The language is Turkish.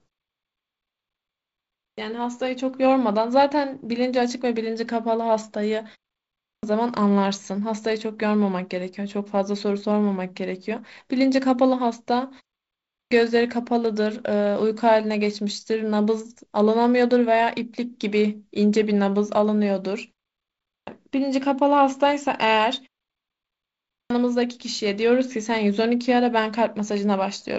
yani hastayı çok yormadan zaten bilinci açık ve bilinci kapalı hastayı zaman anlarsın. Hastayı çok yormamak gerekiyor. Çok fazla soru sormamak gerekiyor. Bilinci kapalı hasta gözleri kapalıdır, e, uyku haline geçmiştir, nabız alınamıyordur veya iplik gibi ince bir nabız alınıyordur. Bilinci kapalı hastaysa eğer yanımızdaki kişiye diyoruz ki sen 112 ara ben kalp masajına başlıyorum.